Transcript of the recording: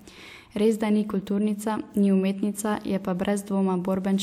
Res, da ni kulturnica, ni umetnica, je pa brez dvoma borben